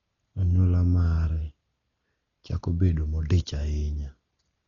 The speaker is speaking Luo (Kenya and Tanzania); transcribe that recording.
Anyuola mare chako bedo modich ahinya.